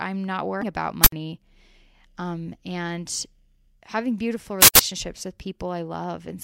I'm not worrying about money um, and having beautiful relationships with people I love and